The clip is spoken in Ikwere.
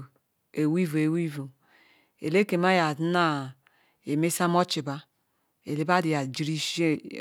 eevi oweevi eleke ma ze mechama ochi bah ele badu ya jiri ishi